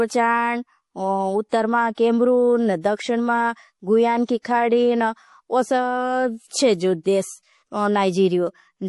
पुर्वचान, उत्तर मां, केमरू, न दक्षन। मां गुयान की खाड़ी न उस थे जो देश नाइजीरियो